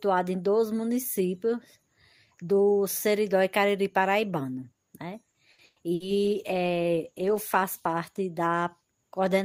situado em 12 municípios do Seridó e Cariri Paraibano, né? E é, eu faço parte da